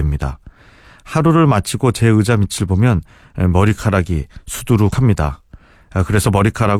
됩니다. 하루를 마치고 제 의자 밑을 보면 머리카락이 수두룩합니다. 아, 그래서 머리카락을